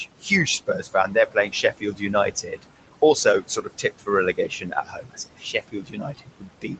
huge Spurs fan. They're playing Sheffield United, also sort of tipped for relegation at home. I said, If Sheffield United would beat, I mean,